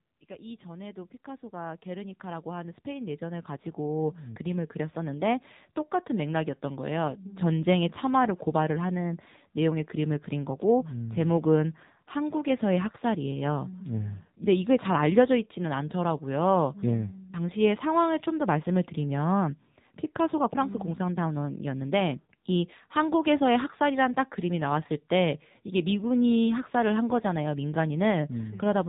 그러니까 이 전에도 피카소가 게르니카라고 하는 스페인 내전을 가지고 음. 그림을 그렸었는데 똑같은 맥락이었던 거예요. 음. 전쟁의 참화를 고발을 하는 내용의 그림을 그린 거고 음. 제목은 한국에서의 학살이에요. 네. 근데 이게 잘 알려져 있지는 않더라고요. 네. 예. 음. 당시의 상황을 좀 더 말씀을 드리면 피카소가 프랑스 음. 공산당원이었는데 이 한국에서의 학살이란 딱 그림이 나왔을 때 이게 미군이 학살을 한 거잖아요, 민간인을. 음. 네. 그러다